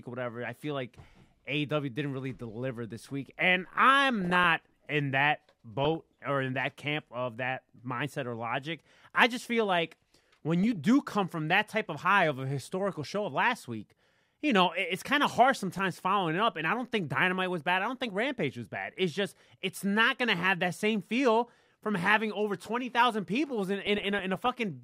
or whatever, I feel like AEW didn't really deliver this week. And I'm not in that boat or in that camp of that mindset or logic. I just feel like when you do come from that type of high of a historical show of last week, you know, it's kind of hard sometimes following it up. And I don't think Dynamite was bad. I don't think Rampage was bad. It's just, it's not going to have that same feel from having over 20,000 people in, in, in, a, in a fucking big